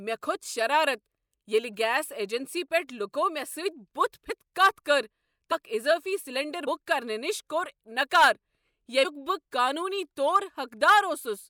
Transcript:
مےٚ کھوٚت شرارت ییٚلہ گیس اجنسی پیٹھ لوکو مےٚ سۭتۍ بتھ پھرتھ کتھ کٔر اکھ اضٲفی سلنڈر بک کرنہٕ نش کوٚر نکار ییٚمیک بہٕ قانونی طور حقدار اوسس۔